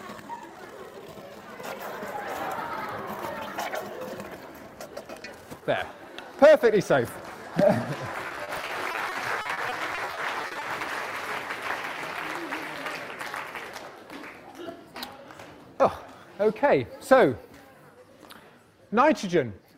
There. Perfectly safe. Okay, so nitrogen.